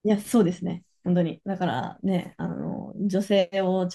いや、そうですね。本当に。だからね、あの、女性をち